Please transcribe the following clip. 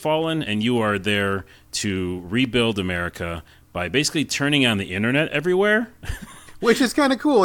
fallen, and you are there to rebuild America by basically turning on the internet everywhere. Which is kind of cool.